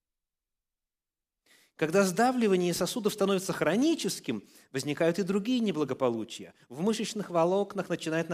Когда сдавливание сосудов становится хроническим, возникают и другие неблагополучия. В мышечных волокнах начинают